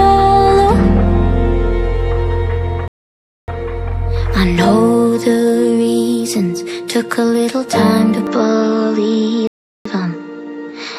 Took a little time to believe him.